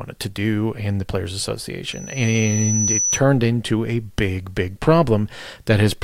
wanted to do and the Players Association. And it turned into a big, big problem that is